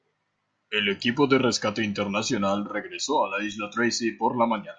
El equipo de Rescate Internacional regreso a la Isla Tracy por la mañana.